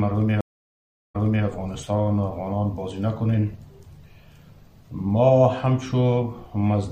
مردم افغانستان و افغانان بازی نکنین ما همچو